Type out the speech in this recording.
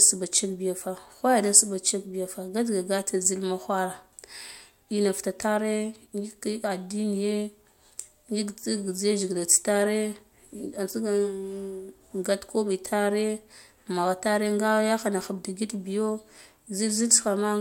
subha chilfa biya ghwaya da subha chil biya ngadige gata zil khwara ina fita tare ngile addiniye ngik jzi jziga yajgila tare atsige gat koɓo tare mugha tare nga yagha khum digit biyo zil zilkha ma